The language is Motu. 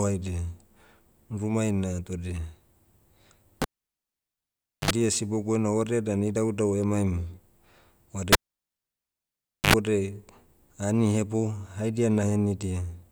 nalaohaidia, rumai natodia. dia sibogu ena orea dan idauidau emaim, vada ibodai ani hebou, haidia nahenidia,